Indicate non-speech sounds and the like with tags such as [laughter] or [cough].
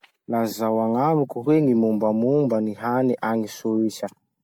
Lazao agnamiko hoe gny mombamomba gny hany agny Soisa? [noise]